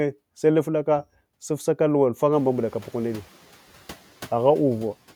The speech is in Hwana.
seluflaka sufsaka luwa alfangha mbambu dakai agha uvo